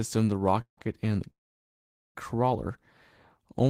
system, the rocket and the crawler,